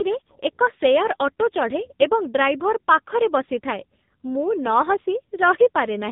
ଏକ share auto ଚଢ଼େ ଏବଂ ଡ୍ରାଇଭର୍ ପାଖରେ ବସିଥାଏ, ମୁଁ ନହସି ରହିପାରେ